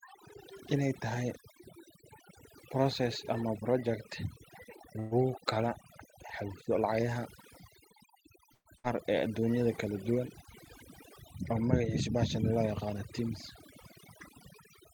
Iney tahay process ama project kala hawisha lacagaha, qaar ee adunyaha kala duwan ee magacisa loo yiqano TIMS.